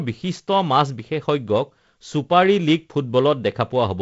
বিশিষ্ট মাছ বিশেষজ্ঞক ছুপাৰী লীগ ফুটবলত দেখা পোৱা